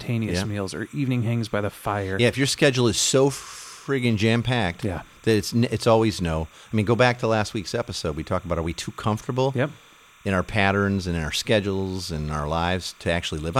spontaneous Yeah. meals or evening hangs by the fire. Yeah, if your schedule is so friggin' jam packed, Yeah. that it's it's always no. I mean, go back to last week's episode. We talked about are we too comfortable? Yep. In our patterns and in our schedules and our lives to actually live